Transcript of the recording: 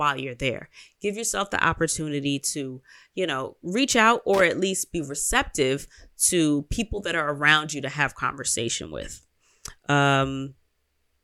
while you're there. Give yourself the opportunity to, you know, reach out or at least be receptive to people that are around you to have conversation with. Um